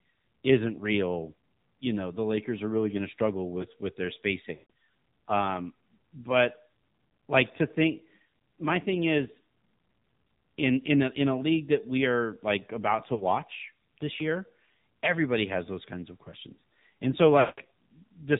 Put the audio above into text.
isn't real, you know the Lakers are really going to struggle with with their spacing. Um, but like to think, my thing is in in a, in a league that we are like about to watch this year, everybody has those kinds of questions, and so like